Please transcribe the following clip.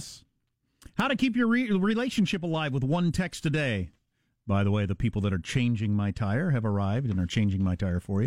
How to keep your re- relationship alive with one text a day. By the way, the people that are changing my tire have arrived and are changing my tire for